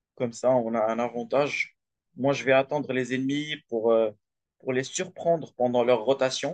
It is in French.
comme ça on a un avantage. Moi, je vais attendre les ennemis pour, euh, pour les surprendre pendant leur rotation.